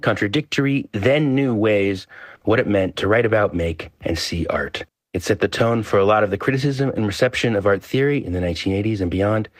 contradictory, then new ways what it meant to write about, make, and see art. It set the tone for a lot of the criticism and reception of art theory in the 1980s and beyond,